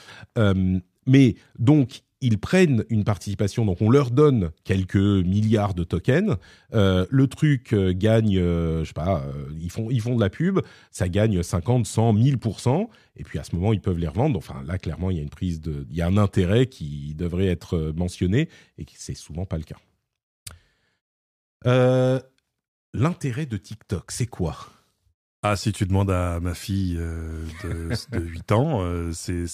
mais donc, ils prennent une participation, donc on leur donne quelques milliards de tokens. Euh, le truc euh, gagne, euh, je sais pas, ils, font, ils font de la pub, ça gagne 50, 100, 1000%, et puis à ce moment, ils peuvent les revendre. Enfin, là, clairement, il y a une prise de. Il y a un intérêt qui devrait être mentionné, et c'est souvent pas le cas. L'intérêt de TikTok, c'est quoi ah, si tu demandes à ma fille de, de 8 ans, c'est